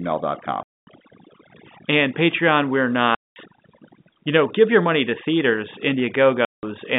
gmail.com. And Patreon, we're not you know, give your money to theaters, Indiegogos,